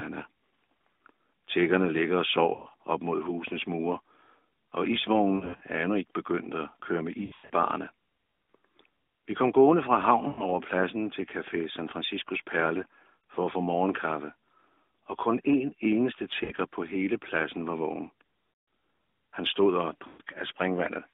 Havana. Tækkerne ligger og sover op mod husens mure, og isvognene er endnu ikke begyndt at køre med is til barne. Vi kom gående fra havnen over pladsen til Café San Franciscos Perle for at få morgenkaffe, og kun én eneste tækker på hele pladsen var vågen. Han stod og drak af springvandet.